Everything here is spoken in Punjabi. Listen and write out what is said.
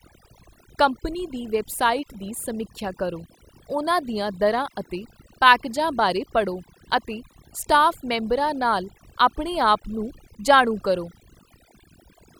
ਕੰਪਨੀ ਦੀ ਵੈੱਬਸਾਈਟ ਦੀ ਸਮੀਖਿਆ ਕਰੋ, ਉਨ੍ਹਾਂ ਦੀਆਂ ਦਰਾਂ ਅਤੇ ਪੈਕੇਜਾਂ ਬਾਰੇ ਪੜ੍ਹੋ, ਅਤੇ ਸਟਾਫ ਮੈਂਬਰਾਂ ਨਾਲ ਆਪਣੇ ਆਪ ਨੂੰ ਜਾਣੂ ਕਰੋ।